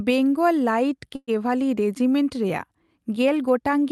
Bengal light cavalry regiment ᱨᱮᱭᱟᱜ ᱜᱮᱞ ᱜᱚᱴᱟᱝ